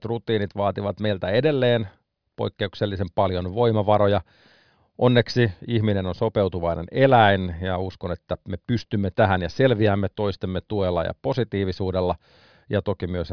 rutiinit vaativat meiltä edelleen poikkeuksellisen paljon voimavaroja. Onneksi ihminen on sopeutuvainen eläin ja uskon, että me pystymme tähän ja selviämme toistemme tuella ja positiivisuudella ja toki myös